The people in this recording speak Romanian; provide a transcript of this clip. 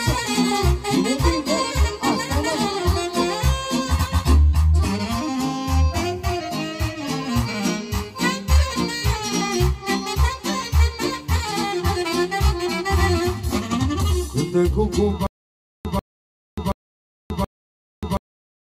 Cântă cu copată